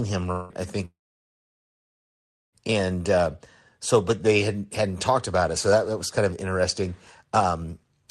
him I think and uh, so but they had hadn't talked about it, so that, that was kind of interesting. Um,